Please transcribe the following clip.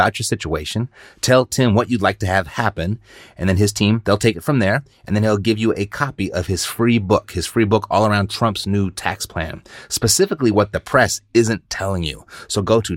about your situation, tell Tim what you'd like to have happen, and then his team, they'll take it from there, and then he'll give you a copy of his free book, his free book all around Trump's new tax plan, specifically what the press isn't telling you. So go to